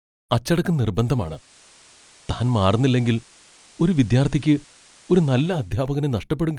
അച്ചടക്കം നിർബന്ധമാണ്, താൻ മാറുന്നില്ലെങ്കിൽ ഒരു വിദ്യാർത്ഥിക്ക് ഒരു നല്ല അധ്യാപകനെ നഷ്ടപ്പെടും